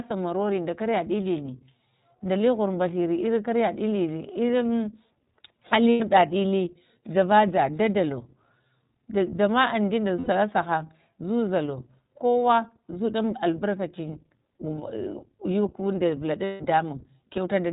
mororə da kara ɗilinə dali jhar uŋbaghlinə ar kara ɗələnə inna aləarɗa ɗəli javaja dadalo jamaci din da sasa haŋ zuzalo kowa zəɗwo albar kacin yukuŋda vala nudadamuŋ kau ta